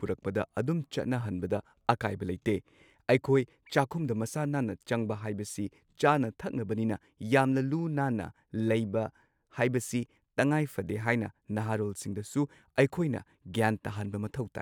ꯄꯨꯔꯛꯄꯗ ꯑꯗꯨꯝ ꯆꯠꯅꯍꯟꯕꯗ ꯑꯀꯥꯏꯕ ꯂꯩꯇꯦ꯫ ꯑꯩꯈꯣꯏ ꯆꯥꯛꯈꯨꯝꯗ ꯃꯁꯥ ꯅꯥꯟꯅ ꯆꯪꯕ ꯍꯥꯏꯕꯁꯤ ꯆꯥꯅ ꯊꯛꯅꯕꯅꯤꯅ ꯌꯥꯝꯅ ꯂꯨ ꯅꯥꯟꯅ ꯂꯩꯕ ꯍꯥꯏꯕꯁꯤ ꯇꯉꯥꯏ ꯐꯗꯦ ꯍꯥꯏꯅ ꯅꯍꯥꯔꯣꯜꯁꯤꯡꯗꯁꯨ ꯑꯩꯈꯣꯏꯅ ꯒ꯭ꯌꯥꯟ ꯇꯥꯍꯟꯕ ꯃꯊꯧ